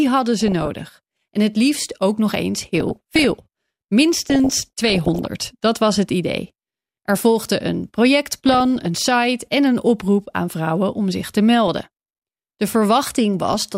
hadden ze nodig. En het liefst ook nog eens heel veel. Minstens 200, dat was het idee. Er volgde een projectplan, een site en een oproep aan vrouwen om zich te melden. De verwachting was dat